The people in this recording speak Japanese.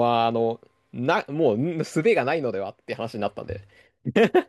は、あの、な、もう、ん術がないのではって話になったんで、